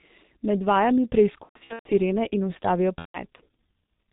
Med vajami preizkusijo sirene in ustavijo promet.